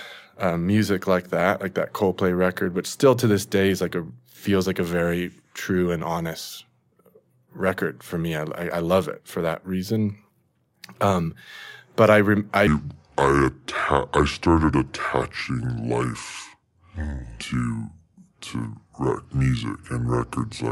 uh, music like that, like that Coldplay record, which still to this day is like a feels like a very true and honest record for me. I I, I love it for that reason. Um, but I rem- I I, atta- I started attaching life mm. to to rec- music and records